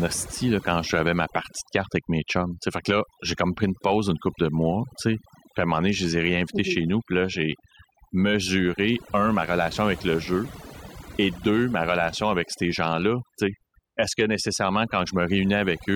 hostie quand j'avais ma partie de cartes avec mes chums. Fait que là, j'ai comme pris une pause une couple de mois, tu sais. Puis à un moment donné, je les ai réinvités chez nous, puis là, j'ai mesuré, un, ma relation avec le jeu, et deux, ma relation avec ces gens-là, est-ce que nécessairement quand je me réunis avec eux,